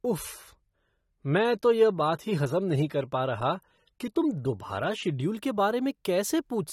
उफ़्फ़, मैं तो यह बात ही हज़म नहीं कर पा रहा कि तुम दोबारा शेड्यूल के बारे में कैसे पूछ